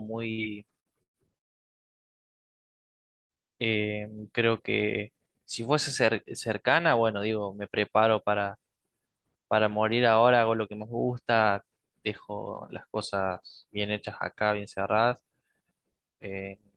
muy, Em, creo que si fuese cer- cercana, bueno, digo, me preparo para, para morir ahora, hago lo que más me gusta, dejo las cosas bien hechas acá, bien cerradas eh,